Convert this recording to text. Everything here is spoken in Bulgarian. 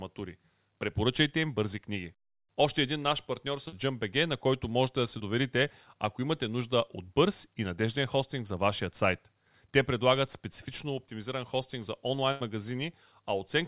матури. Препоръчайте им бързи книги. Още един наш партньор са JumpBG, на който можете да се доверите, ако имате нужда от бърз и надежден хостинг за вашия сайт. Те предлагат специфично оптимизиран хостинг за онлайн магазини, а оценката